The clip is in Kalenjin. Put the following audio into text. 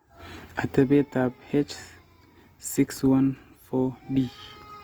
Atebeetap H614D: